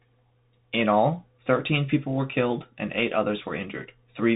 In all, thirteen people were killed and eight others were injured, three